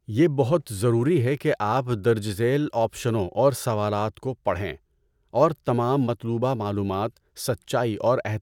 یہ بہت ضروری ہے کہ آپ درج ذیل آپشنوں اور سوالات کو پڑھیں، اور تمام مطلوبہ معلومات سچائی اور